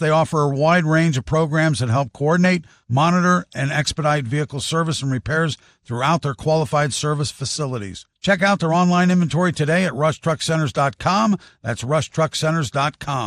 they offer a wide range of programs that help coordinate, monitor, and expedite vehicle service and repairs throughout their qualified service facilities. Check out their online inventory today at rushtruckcenters.com. That's rushtruckcenters.com.